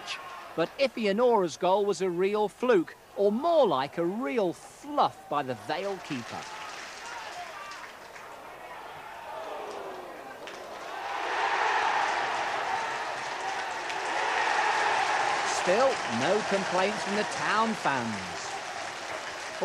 But Iffy Onuora's goal was a real fluke, or more like a real fluff by the Vale keeper. still, no complaints from the town fans.